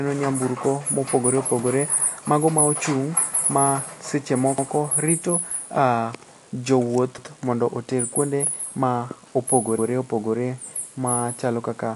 nyamburko mopogore opogore mago ma ochung' ma seche moko rito jowuoth mondo oter kuonde ma opogore opogore machalo kaka